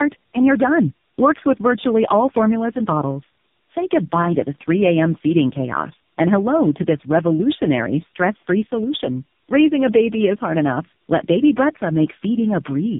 and you're done. Works with virtually all formulas and bottles. Say goodbye to the 3 a.m. feeding chaos and hello to this revolutionary stress free solution. Raising a baby is hard enough. Let Baby Brezza make feeding a breeze.